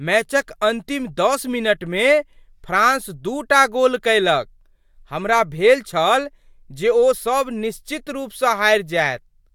मैचक अन्तिम दस मिनटमे फ्रांस दूटा गोल कयलक! हमरा भेल छल जे ओ सभ निश्चित रूपसँ हारि जायत।